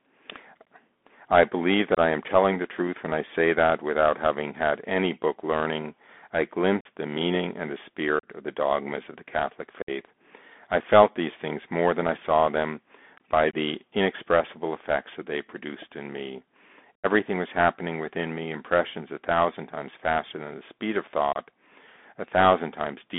I believe that I am telling the truth when I say that without having had any book learning, I glimpsed the meaning and the spirit of the dogmas of the Catholic faith. I felt these things more than I saw them by the inexpressible effects that they produced in me. Everything was happening within me, impressions a thousand times faster than the speed of thought, a thousand times